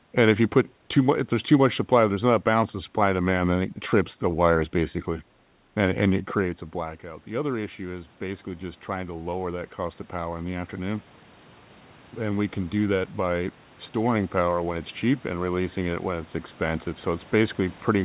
and if you put too much if there's too much supply there's not a balance of supply and demand then it trips the wires basically and, and it creates a blackout the other issue is basically just trying to lower that cost of power in the afternoon and we can do that by storing power when it's cheap and releasing it when it's expensive so it's basically putting